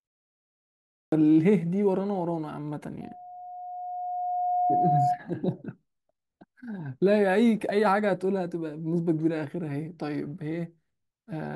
اله دي ورانا ورانا عامة يعني لا يا اي اي حاجه هتقولها هتبقى بنسبه كبيره اخرها هي طيب هي